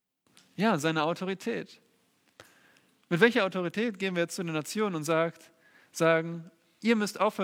Ja, seine Autorität. Mit welcher Autorität gehen wir jetzt zu den Nationen und sagt, sagen, ihr müsst aufhören,